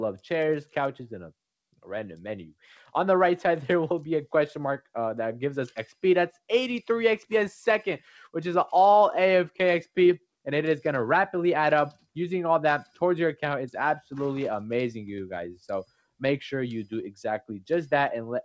of chairs, couches, and a random menu. On the right side, there will be a question mark uh, that gives us XP. That's 83 XP a second, which is all AFK XP and it is going to rapidly add up using all that towards your account. It's absolutely amazing, you guys. So make sure you do exactly just that and let